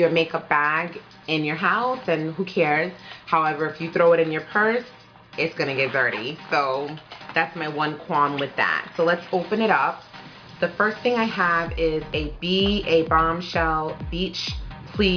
your makeup bag in your house, then who cares? However, if you throw it in your purse, it's gonna get dirty. So that's my one qualm with that. So let's open it up. The first thing I have is a Be a Bombshell Beach Please